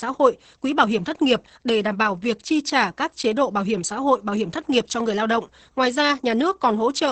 xã hội, quỹ bảo hiểm thất nghiệp để đảm bảo việc chi trả các chế độ bảo hiểm xã hội, bảo hiểm thất nghiệp cho người lao động. Ngoài ra, nhà nước còn hỗ trợ